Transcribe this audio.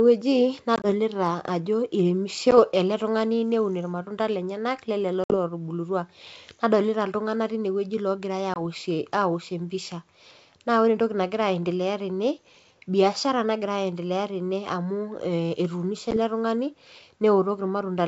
tenewueji nadolita ajo iremisho ele tung'ani neun irmatunda lenyenak lelelo lotubulutua nadolita iltung'anak tinewueji logirae awoshie awoshie empisha naa ore entoki nagira aendelea tene biashara nagira aendelea tene amu etunishe ele tung'ani neotok irmatunda